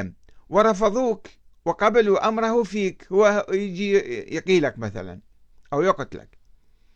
ورفضوك وقبلوا أمره فيك هو يجي يقيلك مثلا أو يقتلك